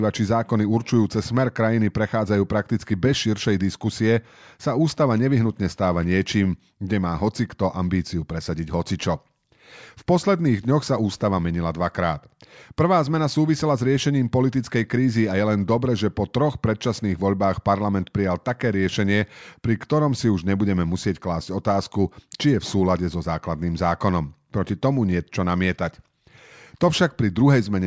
či zákony určujúce smer krajiny prechádzajú prakticky bez širšej diskusie, sa ústava nevyhnutne stáva niečím, kde má hocikto ambíciu presadiť hocičo. V posledných dňoch sa ústava menila dvakrát. Prvá zmena súvisela s riešením politickej krízy a je len dobre, že po troch predčasných voľbách parlament prijal také riešenie, pri ktorom si už nebudeme musieť klásť otázku, či je v súlade so základným zákonom. Proti tomu nie čo namietať. To však pri druhej zmene